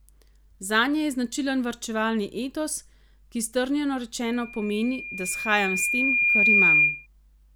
Zanje je značilen varčevalni etos, ki, strnjeno rečeno, pomeni, da shajam s tem, kar imam.